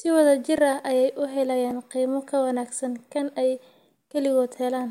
Si wada jir ah ayay u helayaan qiimo ka wanaagsan kan ay kaligood helaan.